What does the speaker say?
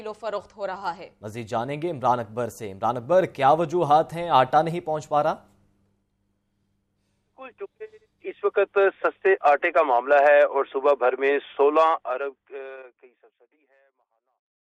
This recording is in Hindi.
किलो फरोख्त हो रहा है मजीद जानेंगे इमरान अकबर से इमरान अकबर क्या वजूहत है आटा नहीं पहुँच पा रहा इस वक्त आटे का मामला है और सुबह भर में 16 अरब की सब्सिडी है महाना